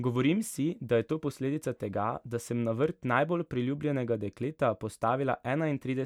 Govorim si, da je to posledica tega, da sem na vrt najbolj priljubljenega dekleta postavila enaintrideset